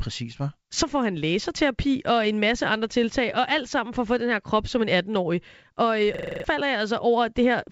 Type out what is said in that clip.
præcist, hva'? Så får han laserterapi og en masse andre tiltag, og alt sammen for at få den her krop som en 18-årig. Og, øh, falder jeg altså over det her